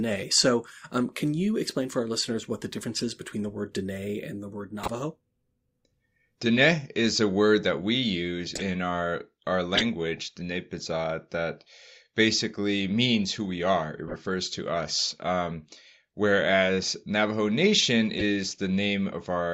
Dene. So um, can you explain for our listeners what the difference is between the word Dene and the word Navajo? Dene is a word that we use in our our language, Diné Bizaad, that basically means who we are. It refers to us. Um, whereas Navajo Nation is the name of our